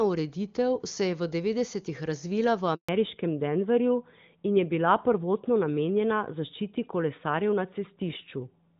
ureditev se je v devetdesetih razvila v ameriškem Denverju in je bila prvotno namenjena zaščiti kolesarjev na cestišču.